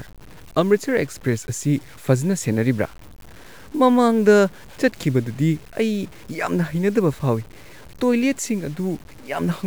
Amritsar express ꯑꯁꯤ ꯐꯖꯅ ꯁꯦꯟꯅꯔꯤꯕ꯭ꯔꯥ? ꯃꯃꯥꯡꯗ ꯆꯠꯈꯤꯕꯗꯨꯗꯤ ꯑꯩ ꯌꯥꯝꯅ ꯍꯩꯅꯗꯕ ꯐꯥꯎꯋꯤ ꯫ ꯇꯣꯏꯂꯦꯠꯁꯤꯡ ꯑꯗꯨ ꯌꯥꯝꯅ